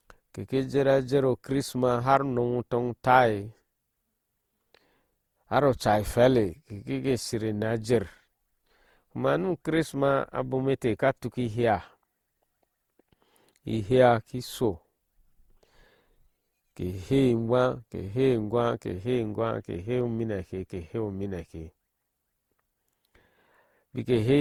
ke jer a jero krisma her u one`kpepu utaye har a cha a hwele har ke royi nike shir kena ver kuma nu krima abonet`eh ka tuki lhee eheea ki shoke hee eguwa ke heenenw`a ke hee en'wa ke hee mineke ke he mineke. boke heei